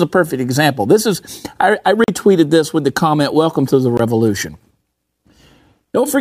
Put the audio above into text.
a perfect example. This is, I, I retweeted this with the comment, Welcome to the revolution. Don't